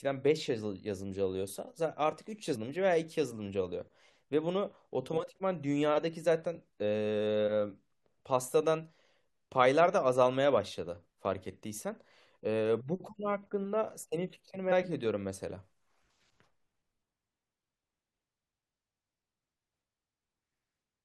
eskiden 5 yazılımcı alıyorsa za- artık 3 yazılımcı veya 2 yazılımcı alıyor. Ve bunu otomatikman dünyadaki zaten eee, pastadan paylar da azalmaya başladı fark ettiysen. Eee, bu konu hakkında senin fikrini merak ediyorum mesela.